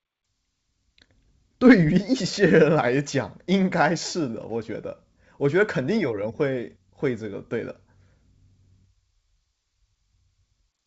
对于一些人来讲，应该是的，我觉得，我觉得肯定有人会会这个，对的。